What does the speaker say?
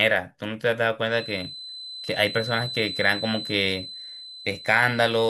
manera. ¿Tú no te has dado cuenta que, que hay personas que crean como que escándalos,